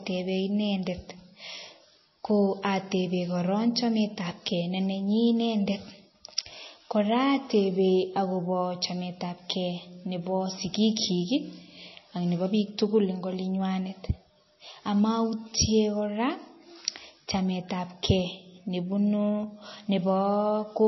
ateben inendet ko ateben koron chametabkee nenanyin inendet kora atebe akobo chametabkee nebo sigikyiki ak nebo biik tugul en olinywanet amoutien kora chametab kee nebo